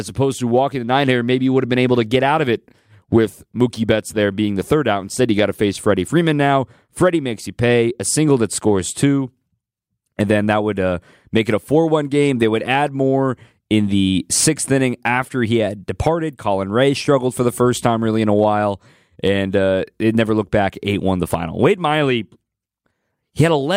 as opposed to walking the nine hitter, maybe you would have been able to get out of it with Mookie Betts there being the third out. Instead, you got to face Freddie Freeman now. Freddie makes you pay a single that scores two and then that would uh, make it a 4 1 game. They would add more in the sixth inning after he had departed. Colin Rea struggled for the first time really in a while, and uh, it never looked back. 8 1 the final. Wade Miley, he had 11